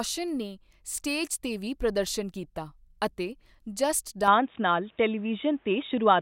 ਰੌਸ਼ਨ ਨੇ ਸਟੇਜ 'ਤੇ ਵੀ ਪ੍ਰਦਰਸ਼ਨ ਕੀਤਾ ਅਤੇ 'ਜਸਟ ਡਾਂਸ' ਨਾਲ ਟੈਲੀਵਿਜ਼ਨ 'ਤੇ ਸ਼ੁਰੂਆਤ